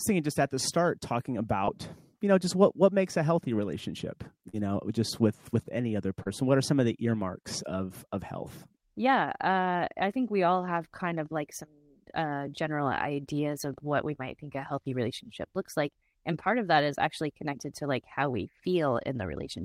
thinking just at the start talking about you know just what what makes a healthy relationship you know just with with any other person what are some of the earmarks of of health yeah uh i think we all have kind of like some uh general ideas of what we might think a healthy relationship looks like and part of that is actually connected to like how we feel in the relationship